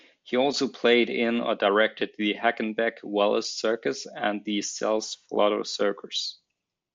He also played in or directed the Hagenbeck-Wallace Circus and the Sells-Floto Circus.